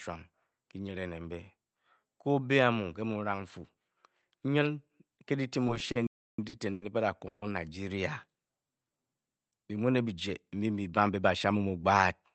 banshwaeng, ba-nyere ne mbe ke obi amu nke me mu n-na ng o-fu nyin ke dyityem oshe ndyi badako nigeria byi muu ne byije mbyi mbyi byi-bam be be ashi a mumu gbaat